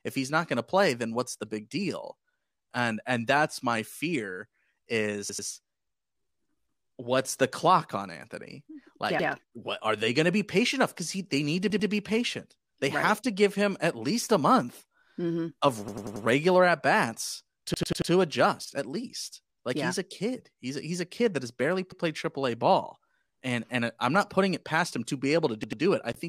If he's not going to play, then what's the big deal? and and that's my fear is what's the clock on Anthony? Like, yeah. what are they going to be patient enough? Because he they need to be patient. They right. have to give him at least a month mm-hmm. of regular at bats to adjust. At least, like yeah. he's a kid. He's a, he's a kid that has barely played AAA ball, and and I'm not putting it past him to be able to do it. I think